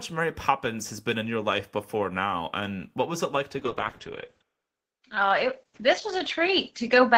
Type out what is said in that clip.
Mary Poppins has been in your life before now, and what was it like to go back to it? Oh, it, this was a treat to go